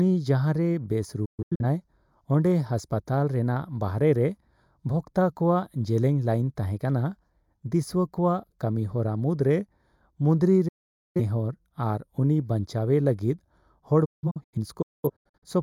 ᱩᱱᱤ ᱡᱟᱦᱟᱨᱮᱭ ᱵᱮᱥ ᱨᱩᱣᱟᱹᱲ ᱞᱮᱱᱟᱭ, ᱚᱸᱰᱮ ᱦᱟᱥᱯᱟᱛᱟᱞ ᱨᱮᱱᱟᱜ ᱵᱟᱦᱨᱮ ᱨᱮ ᱵᱷᱚᱠᱛᱟ ᱠᱚᱣᱟᱜ ᱡᱮᱞᱮᱧ ᱞᱟᱹᱭᱤᱱ ᱛᱟᱦᱮᱸᱠᱟᱱᱟ; ᱫᱤᱥᱩᱣᱟ ᱠᱚᱣᱟᱜ ᱠᱟᱹᱢᱤᱦᱚᱨᱟ ᱢᱩᱫ ᱨᱮ ᱢᱩᱸᱫᱽᱨᱤ ᱱᱮᱦᱚᱨ ᱟᱨ ᱩᱱᱤ ᱵᱟᱧᱪᱟᱣᱮ ᱞᱟᱹᱜᱤᱫ ᱦᱚᱲᱢᱚ ᱦᱤᱸᱥ ᱠᱚ